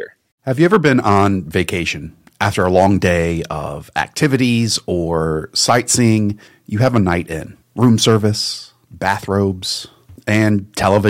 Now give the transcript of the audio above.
Have you ever been on vacation after a long day of activities or sightseeing? You have a night in, room service, bathrobes and television